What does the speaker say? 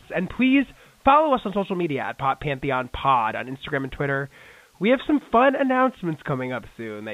And please follow us on social media at Pop Pantheon Pod on Instagram and Twitter. We have some fun announcements coming up soon that